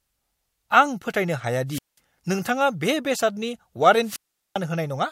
आं फोथायनो हाया नोंथाङा बे बेसादनि वारेन्टीखौ मान होनाय नङा।